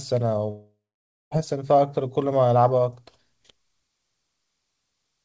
وبعد اتحسن فيها اكتر كل ما العبها اكتر